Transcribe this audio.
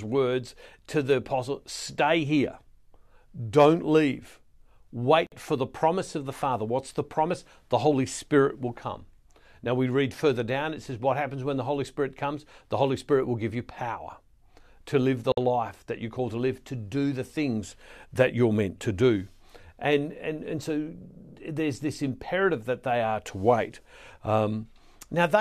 words to the apostle stay here, don't leave, wait for the promise of the Father. What's the promise? The Holy Spirit will come. Now we read further down, it says, What happens when the Holy Spirit comes? The Holy Spirit will give you power to live the life that you call to live, to do the things that you're meant to do. And, and, and so there's this imperative that they are to wait. Um, now, they